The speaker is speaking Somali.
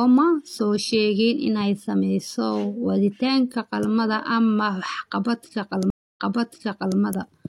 soo sheegin inay saamayso waditaanka galmada ama waxqabadka galmada.